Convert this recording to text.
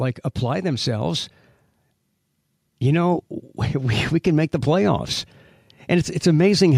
like apply themselves, you know, we, we can make the playoffs. And it's it's amazing